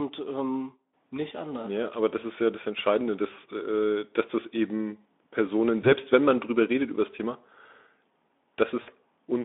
und ähm, nicht anders. Ja, aber das ist ja das Entscheidende, dass, äh, dass das eben Personen, selbst wenn man drüber redet über das Thema, dass es uns